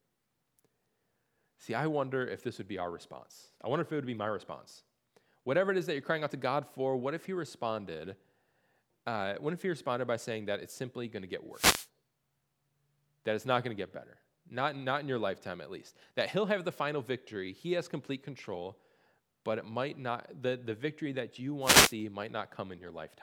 See, I wonder if this would be our response. I wonder if it would be my response. Whatever it is that you're crying out to God for, what if He responded? Uh, what if He responded by saying that it's simply going to get worse? That it's not going to get better. Not, not in your lifetime, at least. That He'll have the final victory. He has complete control, but it might not, the, the victory that you want to see might not come in your lifetime.